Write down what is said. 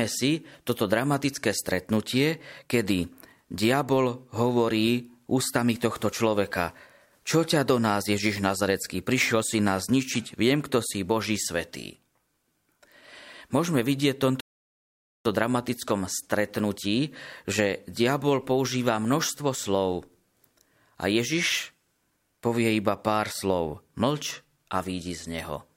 si toto dramatické stretnutie, kedy diabol hovorí ústami tohto človeka, čo ťa do nás, Ježiš Nazarecký, prišiel si nás zničiť, viem, kto si Boží svetý môžeme vidieť v tomto dramatickom stretnutí, že diabol používa množstvo slov a Ježiš povie iba pár slov. Mlč a vidí z neho.